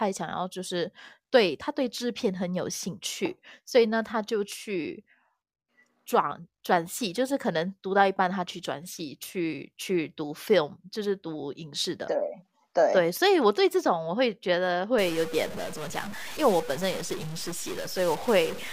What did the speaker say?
太想要，就是对他对制片很有兴趣，所以呢，他就去转转系，就是可能读到一半，他去转系去去读 film，就是读影视的。对。对，所以我对这种我会觉得会有点的，怎么讲？因为我本身也是影视系的，所以我会，